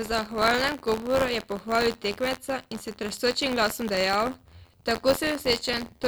zahvalnem govoru je pohvalil tekmeca in s tresočim glasom dejal: "Tako sem srečen, to